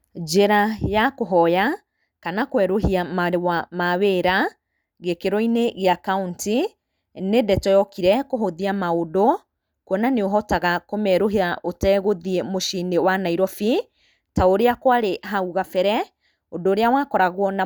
Njĩra ya kũhoya kana kwerũhia marũa ma wĩra, gĩkĩro-inĩ gĩa kauntĩ nĩndeto yokire kũhũthia maũndũ, kuona nĩ ũhotaga kũmerũhia ũtegũthiĩ mũcii-inĩ wa Nairobi ta ũrĩa kwarĩ hau kabere ũndũ ũrĩa wakoragwo na